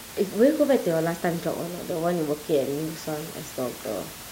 if will you go back to your last time job or not the one you working at muse [one] as door girl